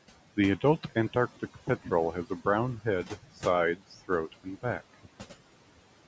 The adult Antarctic petrel has a brown head, sides, throat, and back.